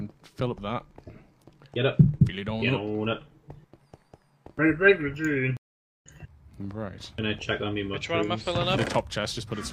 and fill up that. Get up. Fill it on get up. on up. Right. Can I check on me Which one am I filling up? The top chest, just put it